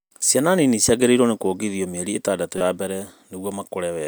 ciana nini ciagĩrĩirwo kuongithio mĩeri itandatũ ya mbere nĩguo makũre